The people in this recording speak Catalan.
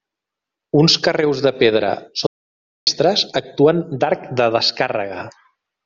Uns carreus de pedra finestres actuen d'arc de descàrrega.